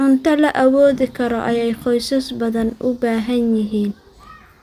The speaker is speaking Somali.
Cunto la awoodi karo ayaa qoysas badan u baahan yihiin.